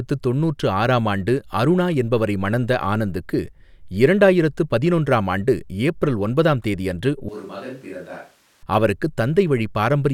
தொண்ணுற்று ஆறாம் ஆண்டு அருணா என்பவரை மணந்த ஆனந்துக்கு, இரண்டாயிரத்து பதினொன்றாம் ஆண்டு ஏப்ரல் ஒன்பதாம் தேதி அன்று ஒரு மகன் பிறந்தார், அவருக்குத் தந்தை வழி பாரம்பரியமிக்க